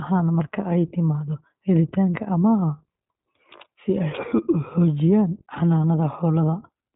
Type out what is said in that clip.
ahaan marka ay timaado helitaanka amaahaha si ay u xoojiyaan xanaanada xoolaha.